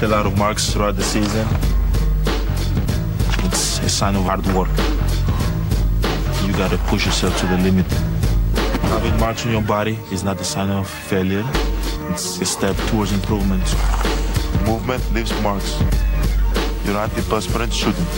a lot of marks throughout the season. It's a sign of hard work. You gotta push yourself to the limit. Having marks on your body is not a sign of failure. It's a step towards improvement. Movement leaves marks. You're not the shouldn't.